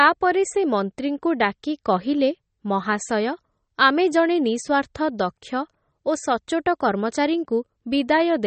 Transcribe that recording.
ତା’ପରେ ସେ ମନ୍ତ୍ରୀଙ୍କୁ ଡାକି କହିଲେ, ମହାଶୟ, ଆମେ ଜଣେ ନିଃସ୍ଵାର୍ଥ ଦକ୍ଷ ଓ ସଚ୍ଚୋଟ କର୍ମଚାରୀଙ୍କୁ ବିଦାୟ